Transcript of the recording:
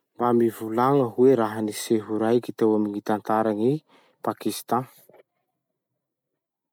Mba mivolagna hoe raha-niseho raiky teo amy gny tantaran'i Pakistan?